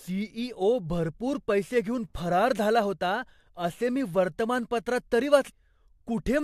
CEO. भरपूर पैसे घेऊन फरार झाला होता, असे मी वर्तमानपत्रात तरी वाचले कुठे